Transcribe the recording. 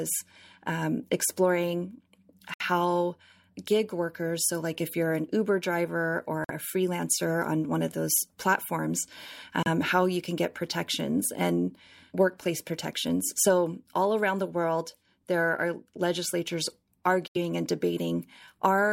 was um, exploring how gig workers, so like if you're an Uber driver or a freelancer on one of those platforms, um, how you can get protections. And workplace protections. So, all around the world, there are legislatures arguing and debating are